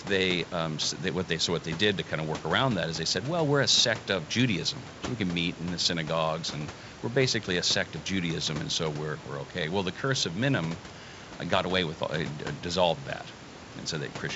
they, um, they, what they so what they did to kind of work around that is they said, well, we're a sect of Judaism, so we can meet in the synagogues, and we're basically a sect of Judaism, and so we're we're okay. Well, the curse of Minim uh, got away with uh, uh, dissolved that. And so that Christian,